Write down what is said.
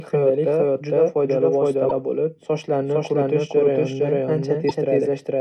kundalik hayotda juda foydali vosita sochlarni quritish jarayonini ancha tezlashtiradi.